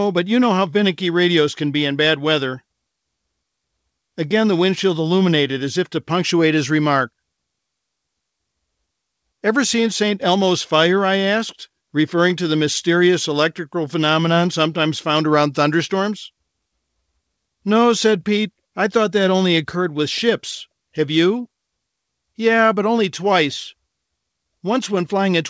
but you know how finicky radios can be in bad weather. Again, the windshield illuminated as if to punctuate his remark. Ever seen St. Elmo's fire? I asked, referring to the mysterious electrical phenomenon sometimes found around thunderstorms. No, said Pete. I thought that only occurred with ships. Have you? Yeah, but only twice. Once, when flying a